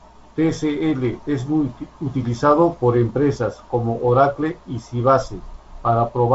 Tcl es muy utilizado por empresas como Oracle y Sybase para probar